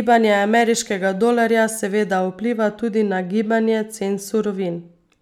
Gibanje ameriškega dolarja seveda vpliva tudi na gibanje cen surovin.